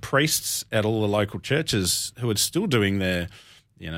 priests at all the local churches who are still doing their, you know,